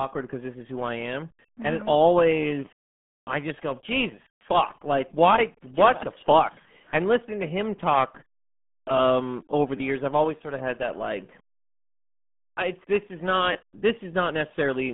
awkward because this is who I am. Mm-hmm. And it mm-hmm. always, I just go, Jesus, fuck. Like, why? What much. the fuck? And listening to him talk um, over the years, I've always sort of had that, like, I, it's this is not this is not necessarily